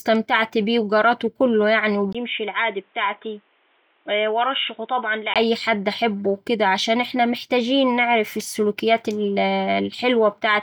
واستمتعت بيه وقريته كله يعني ودي مش العادي بتاعتي. وأرشحه طبعا لأي حد أحبه وكدا عشان إحنا محتاجين نعرف السلوكيات ال الحلوة بتاعة